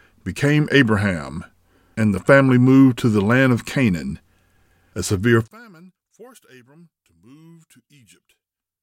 became Abraham and the family moved to the land of Canaan. A severe famine forced Abram to move to Egypt.